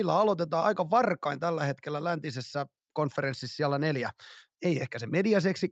sillä aloitetaan aika varkain tällä hetkellä läntisessä konferenssissa siellä neljä. Ei ehkä se mediaseksikkä